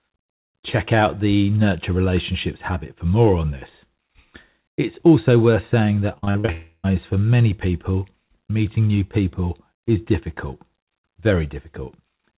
Check out the nurture relationships habit for more on this. It's also worth saying that I recognize for many people, meeting new people is difficult, very difficult